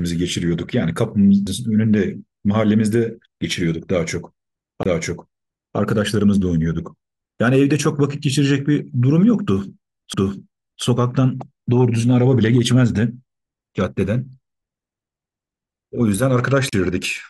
geçiriyorduk. Yani kapımızın, mahallemizin önünde, mahallemizde geçiriyorduk daha çok. Arkadaşlarımızla oynuyorduk. Yani evde çok vakit geçirecek bir durum yoktu. Sokaktan doğru düzgün araba bile geçmezdi caddeden. O yüzden arkadaşlarımızla geçirirdik.